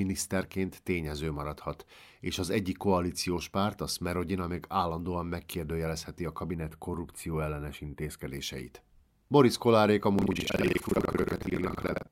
miniszterként tényező maradhat, és az egyik koalíciós párt, a Smerodina még állandóan megkérdőjelezheti a kabinet korrupció ellenes intézkedéseit. Boris Kolárék amúgy is elég fura köröket írnak le.